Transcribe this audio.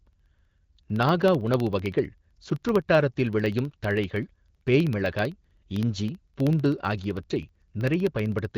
நாகா உணவு வகைகள் சுற்று வட்டாரத்தில் விளையும் தழைகள், பேய் மிளகாய், இஞ்சி, பூண்டு ஆகியவற்றை நிறைய பயன்படுத்துகின்றன.